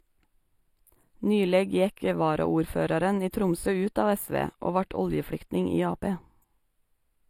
Nyleg gjekk varaordføraren i Tromsø ut av SV og vart oljeflyktning i Ap.